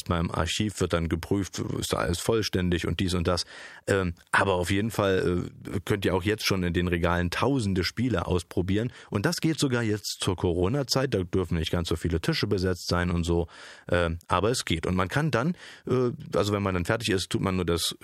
erstmal im Archiv, wird dann geprüft, ist da alles vollständig und dies und das. Ähm, aber auf jeden Fall äh, könnt ihr auch jetzt schon in den Regalen tausende Spiele ausprobieren und das geht sogar jetzt zur Corona-Zeit, da dürfen nicht ganz so viele Tische besetzt sein und so, ähm, aber es geht. Und man kann dann, äh, also wenn wenn man dann fertig ist, tut man nur das